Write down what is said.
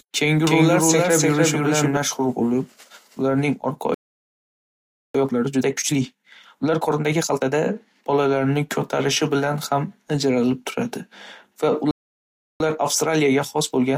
Kengurular sakrab yurishi bilan mashhur bo‘lib, ularning orqa oyoqlari juda kuchli. Ular qornidagi xaltada bolalarini ko‘tarishi bilan ham ajralib turadi va Avstraliyaga xos bo‘lgan